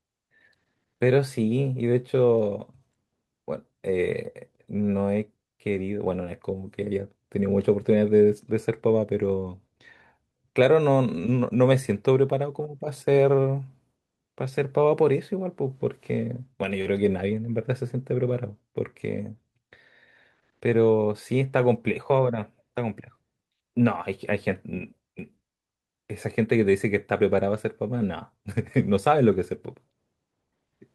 pero sí, y de hecho, bueno, eh, no he querido, bueno, no es como que haya tenido muchas oportunidades de, de ser papá, pero claro, no, no, no me siento preparado como para ser, para ser papá por eso igual, pues, porque, bueno, yo creo que nadie en verdad se siente preparado, porque, pero sí está complejo ahora, está complejo. No, hay, hay gente, esa gente que te dice que está preparada para ser papá, no, no sabe lo que es ser papá.